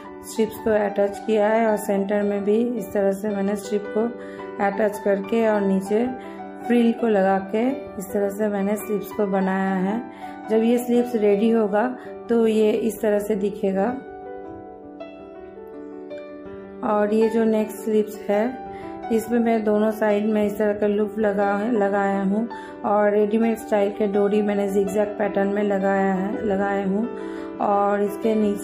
strips को attach किया है और सेंटर में भी इस तरह से मैंने स्ट्रिप को अटैच करके और नीचे फ्रिल को लगा के इस तरह से मैंने स्लिप्स को बनाया है जब ये स्लिप्स रेडी होगा तो ये इस तरह से दिखेगा और ये जो नेक स्लीव्स है इसमें मैं दोनों साइड में इस तरह का लूप लगा लगाया हूँ और रेडीमेड स्टाइल के डोरी मैंने जिगजैग पैटर्न में लगाया है लगाए हूँ और इसके नीचे